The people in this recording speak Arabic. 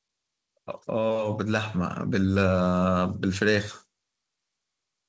اه باللحمه بال بالفراخ